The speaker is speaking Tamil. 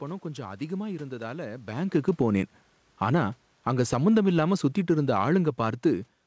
பணம் கொஞ்சம் அதிகமா இருந்ததால பேங்க்குக்கு போனேன், ஆனா அங்க சம்பந்தமில்லாம சுத்திட்டு இருந்த ஆளுங்க பார்த்து